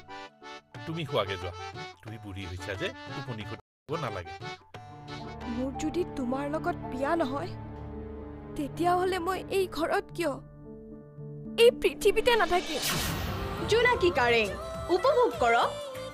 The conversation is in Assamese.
তুমি শুৱাগে যোৱা তুমি বুঢ়ী হৈছা যে টোপনি ক্ষতি নালাগে মোৰ যদি তোমাৰ লগত বিয়া নহয় তেতিয়াহ'লে মই এই ঘৰত কিয় এই পৃথিৱীতে নাথাকি জোনাকী কাৰেং উপভোগ কৰক